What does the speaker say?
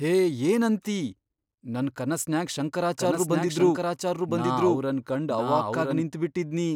ಹೇ ಏನಂತಿ ನನ್ ಕನಸ್ನ್ಯಾಗ್ ಶಂಕರಾಚಾರ್ರು ಬಂದಿದ್ರು, ನಾ ಅವ್ರನ್ ಕಂಡ್ ಅವಾಕ್ಕಾಗ್ ನಿಂತ್ಬಿಟ್ಟಿದ್ನಿ.